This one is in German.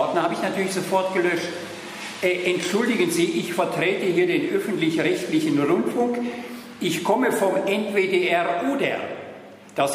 habe ich natürlich sofort gelöscht. Äh, entschuldigen Sie, ich vertrete hier den öffentlich-rechtlichen Rundfunk. Ich komme vom NWDR oder. Das